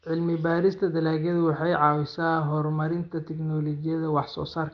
Cilmi-baarista dalaggu waxay caawisaa horumarinta tignoolajiyada wax-soo-saarka.